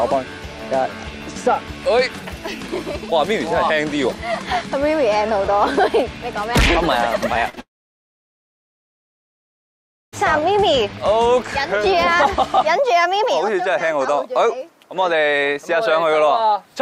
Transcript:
我幫你。一、三、哎，哇 Mimi 真係輕啲喎。佢 Mimi 喱好多，你講咩啊？唔係啊，唔係啊。三，Mimi，忍住啊，忍住啊，Mimi。好似真係輕好多。好，咁我哋試下上去嘅咯。出